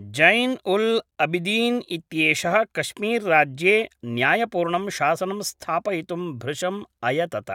जैन्उल्अबिदीन् इत्येषः कश्मीर्राज्ये न्यायपूर्णं शासनं स्थापयितुं भृशम् अयतत